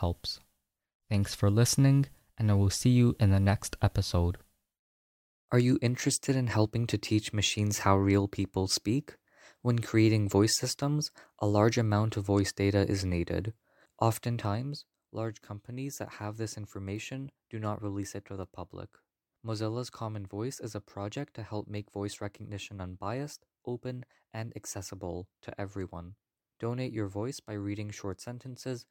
helps. Thanks for listening, and I will see you in the next episode. Are you interested in helping to teach machines how real people speak? When creating voice systems, a large amount of voice data is needed. Oftentimes, large companies that have this information do not release it to the public. Mozilla's Common Voice is a project to help make voice recognition unbiased, open, and accessible to everyone. Donate your voice by reading short sentences